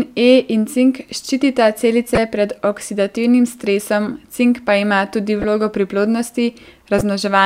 E in cink ščitita celice pred oksidativnim stresom, cink pa ima tudi vlogo pri plodnosti, razmnoževanju